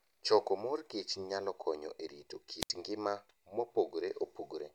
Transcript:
Choko mor kich nyalo konyo e rito kit ngima mopogore opogore.